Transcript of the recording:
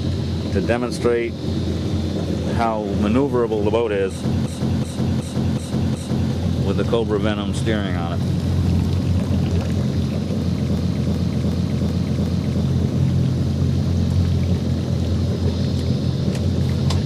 to demonstrate how maneuverable the boat is with the Cobra Venom steering on it.